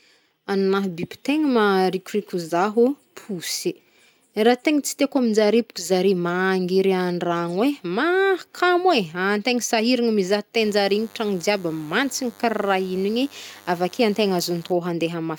Agnahy biby tegn maharikoriko zaho, posy! Raha tegn tsy tiako aminjare bôka zare mangery an-dragno e, mahakamo e! Antegna sahiragna mizaha tenjare igny, trano jiaby mantsigny karaha ino igny. Avake antegna azontoha ande hamafy